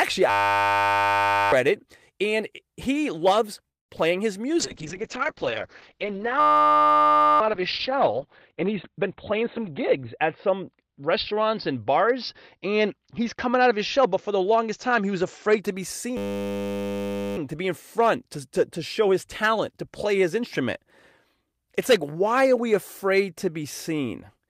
actually, I credit. And he loves playing his music. He's a guitar player. And now out of his shell and he's been playing some gigs at some restaurants and bars. And he's coming out of his shell. But for the longest time, he was afraid to be seen, to be in front, to, to, to show his talent, to play his instrument. It's like, why are we afraid to be seen?